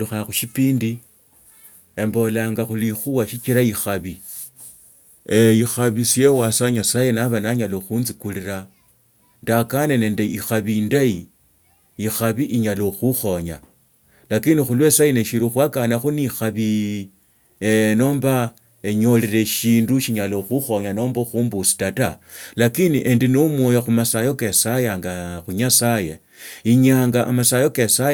ngalukhaa khushipindi embolanga khulikhuba sichira likhabi ikhabi siewa siwa nyasaye na ba naanyala khunzikurira ndaakane nende ikhabi indahi ikhabi inyala khuukhonyai lakini esahino shili khukanakho nende ikhabi numba khuumbusta ta lakini endi no omwoyo khu mosayo ka sayanga khunyasaye nanyanga amasayo keesayanga